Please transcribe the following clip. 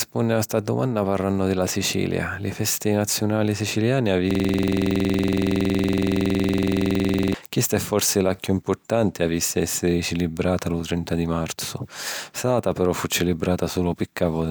arrispùnniri a sta dumanna parrannu di la Sicilia. Li festi naziunali siciliani avìssiru Chista è forsi la chiù mpurtanti e avissi a èssiri cilibrata lu trenta di marzu. Sta data, però, fu cilibrata sulu picca voti